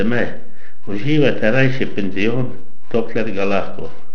me, uživajte rajši penzion, dokler ga lahko ...